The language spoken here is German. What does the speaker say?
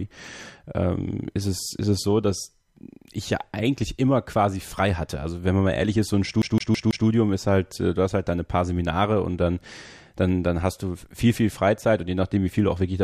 Ähm, ist, es, ist es so, dass ich ja eigentlich immer quasi frei hatte. Also wenn man mal ehrlich ist, so ein Studium ist halt, äh, du hast halt deine paar Seminare und dann dann, dann hast du viel, viel Freizeit und je nachdem, wie viel du auch wirklich